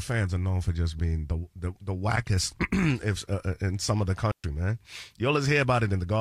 fans are known for just being the the, the wackest if, uh, uh, in some of the country, man. You always hear about it in the